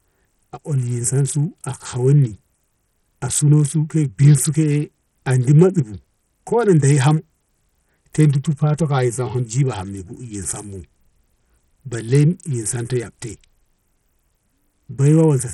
a olyaninsan su a hawon ni a sunan su ke binsu ke handi matsi bu ko na dei ham ke dutu fato kaye sam ham jibu am mikuyi samu balle yin samto yabte baiwowan so